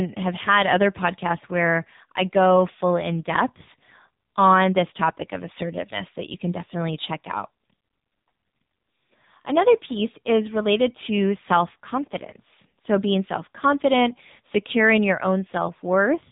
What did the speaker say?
have had other podcasts where I go full in depth on this topic of assertiveness that you can definitely check out. Another piece is related to self confidence. So, being self confident, secure in your own self worth.